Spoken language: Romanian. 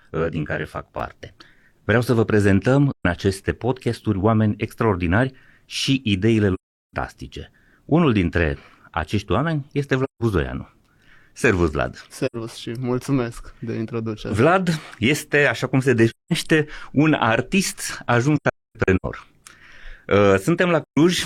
uh, din care fac parte. Vreau să vă prezentăm în aceste podcasturi oameni extraordinari și ideile lor fantastice. Unul dintre acești oameni este Vlad Buzoianu. Servus, Vlad! Servus și mulțumesc de introducere! Vlad este, așa cum se definește, un artist ajuns antreprenor. Uh, suntem la Cluj